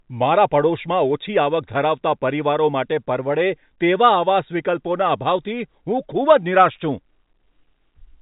મારા પડોશમાં ઓછી આવક ધરાવતા પરિવારો માટે પરવડે તેવા આવાસ વિકલ્પોના અભાવથી હું ખૂબ જ નિરાશ છું.